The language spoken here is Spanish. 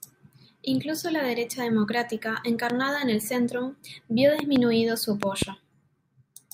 Incluso la derecha democrática, encarnada en el Zentrum, vio disminuido su apoyo.